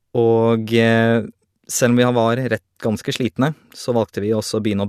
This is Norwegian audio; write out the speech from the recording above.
Og selv om vi ha var ret ganske slitne, så valgte vi å så begynne å